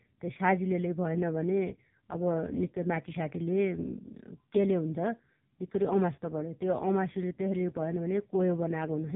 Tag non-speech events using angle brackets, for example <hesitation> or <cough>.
तै साजीले लै भएन भने अब निक्कै माटीसाटीले <hesitation> केले हुन्छ निक्कैरी अमास्तो पण्यो । त्यो अमासेर तेसरी भएन भने कोयो बनागो हुनोछैन